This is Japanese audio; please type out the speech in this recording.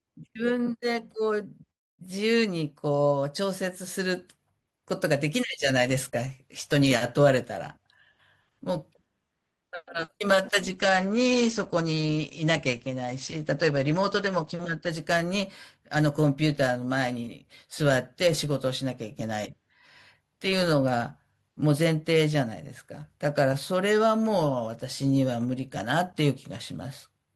自分でこう、自由にこう、調節することができないじゃないですか、人に雇われたら。もう、あの決まった時間にそこにいなきゃいけないし、例えばリモートでも決まった時間に、あのコンピューターの前に座って仕事をしなきゃいけない。っていうのがもう前提じゃないですか。だからそれはもう私には無理かなっていう気がします。